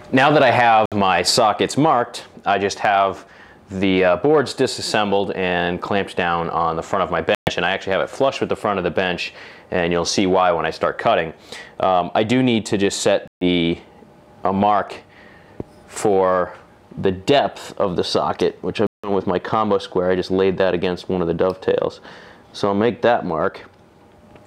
Now that I have my sockets marked, I just have the uh, boards disassembled and clamped down on the front of my bench and I actually have it flush with the front of the bench and you'll see why when I start cutting. Um, I do need to just set the a mark for the depth of the socket, which I'm with my combo square. I just laid that against one of the dovetails. So I'll make that mark